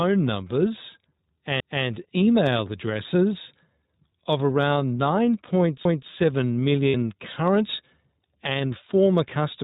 numbers, and email addresses of around 9.7 million current and former